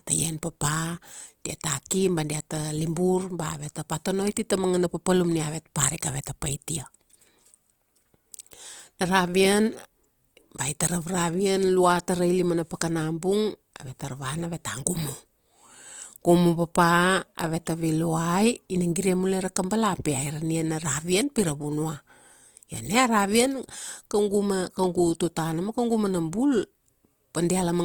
ian papa, diata ki ba diata libur ba aveta patonoi tai ta mangana papalum ni avet parika aveta pait ia. Na ravia, ba itar ravravian lua tara ilima na pakana bung, avetar vana aveta gumu. Gumu papa, aveta viluai, ina gire mule ra kabala pi ai ra nian na ravian pi ra vunua. Io na a ravian, kaugu ma, kaugu tutana ma kaugu mana bul, pa dia la